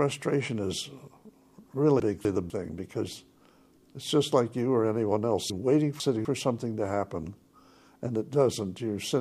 frustration is really the big thing because it's just like you or anyone else sitting waiting for something to happen and it doesn't. You're sitting